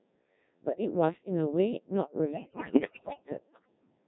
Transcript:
but it was in a way not really unexpected